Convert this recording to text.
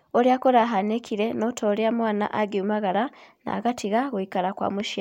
ũrĩ a kũrahanĩ kire no ta ũrĩ a mwana agĩ maraga na agatiga gũikara kwa mũciari.